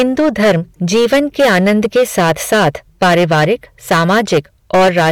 हिंदू धर्म जीवन के आनंद के साथ साथ पारिवारिक, सामाजिक और